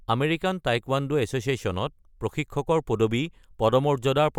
American taekwondo এছ’চিয়েশ্যনত প্ৰশিক্ষকৰ পদবী পদমৰ্যাদাৰ